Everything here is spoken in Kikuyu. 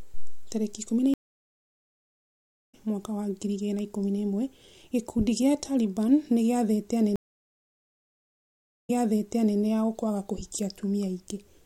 tarĩki ikũmi na mwaka wa ngiri igĩrĩ na ikũmi na ĩmwe gĩkundi gĩa Taliban nĩgĩathĩte anene ao kwaga kũhikia atumia aingĩ.